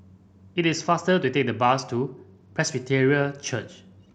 it is faster to take the bus to Presbyterian Church